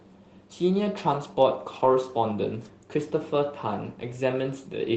senior transport correspondent Christopher Tan examines the